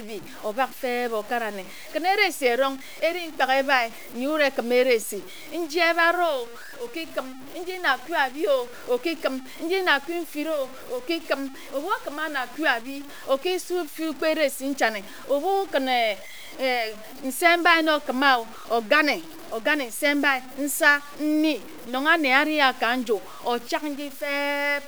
enbi obak feb. okara anne kin ersi erong ere mkpak ebae nyi wud ekima eresi nji ebare okikim nji na abi ō okikim nji na aku mfin ō okikim ebu okima na aku abi okisu fukpa ersi nchane ebu kin eh eh nse mbae na okim ō ogane ogane nse mbae nsir nni nong anne areh ka nju ochak nji feb.